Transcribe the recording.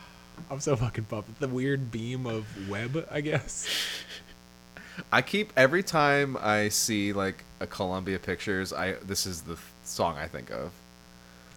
I'm so fucking pumped. The weird beam of web, I guess. I keep every time I see like a Columbia Pictures, I this is the th- song I think of.